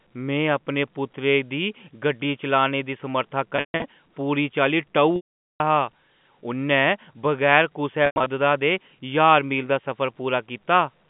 में अपने पुत्तरै दी गड्डी चलाने दी समर्था कन्नै पूरी चाल्ली टऊ हा! उʼन्नै बगैर कुसै मददा दे ज्हार मील दा सफर पूरा कीता!